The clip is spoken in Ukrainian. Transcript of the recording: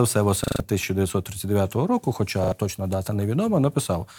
все, восени 1939 року, хоча точна дата невідома, написав,